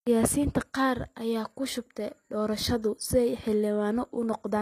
Siyaasiyiinta qaar ayaa ku shubtay doorashada si ay xildhibaano uga noqdaan.